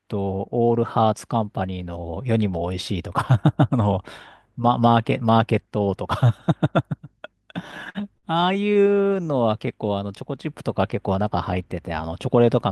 と、オールハーツカンパニーの世にも美味しいとか あの、ま、マーケ、マーケットとか ああいうのは結構あのチョコチップとか結構中入っててあのチョコレート感